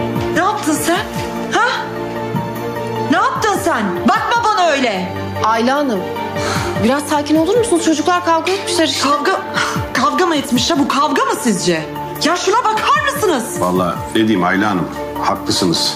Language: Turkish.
Ne yaptın sen? Ha? Ne yaptın sen? Bakma bana öyle. Ayla Hanım, biraz sakin olur musunuz? Çocuklar kavga etmişler işte. Kavga, kavga mı etmişler? Bu kavga mı sizce? Ya şuna bakar mısınız? Vallahi ne diyeyim Ayla Hanım, haklısınız.